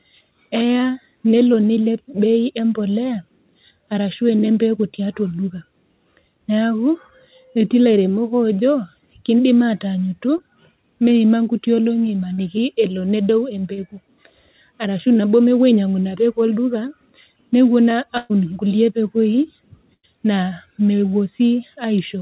eya nelo neilep bei embolea arashu elo neilep ene embeko tiatua olduka. Neaku etii ilairemok oojo, kindim aataanyutu meima inkuti olong'i amaniki nedou empeko, arashu nabo elo nemepuo ainyang'u Ina peko olduka nepuo naa aun inkulie pekoi, naa mepuo sii aisho